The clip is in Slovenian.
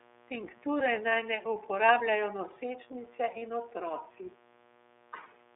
tinkture naj ne uporabljajo nosečnice in otroci.